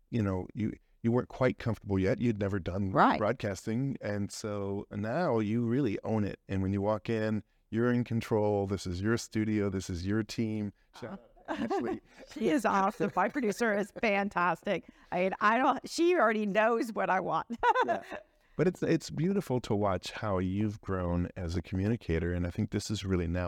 you know, you, you weren't quite comfortable yet. You'd never done right. broadcasting. And so now you really own it. And when you walk in, you're in control. This is your studio. This is your team. Uh-huh. she is awesome. My producer is fantastic. I mean, I don't. She already knows what I want. yeah. But it's it's beautiful to watch how you've grown as a communicator, and I think this is really now